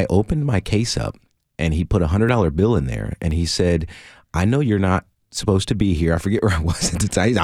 opened my case up and he put a $100 bill in there and he said, I know you're not supposed to be here. I forget where I was at the time. I